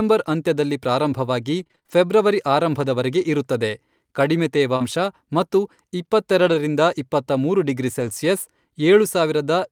November ಅಂತ್ಯದಲ್ಲಿ ಪ್ರಾರಂಭವಾಗಿ February ಆರಂಭದವರೆಗೆ ಇರುತ್ತದೆ ಕಡಿಮೆ ತೇವಾಂಶ ಮತ್ತು ಇಪ್ಪತ್ತೆರಡ ರಿಂದ ಇಪ್ಪತ್ತ್ಮೂರುಡಿಗ್ರಿ ಸೆಲ್ಸಿಯಸ್ (ಏಳು